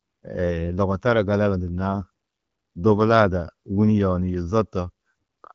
logotara gala yugundunnãá, dubula ada wûni yeũ ni yuzo to